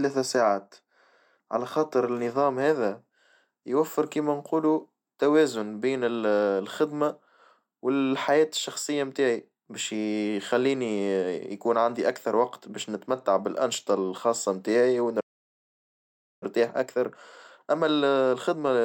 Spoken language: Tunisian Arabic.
ثلاثة ساعات على خاطر النظام هذا يوفر كيما نقولو توازن بين الخدمة والحياة الشخصية متاعي باش يخليني يكون عندي أكثر وقت باش نتمتع بالأنشطة الخاصة نتاعي ونرتاح أكثر، أما الخدمة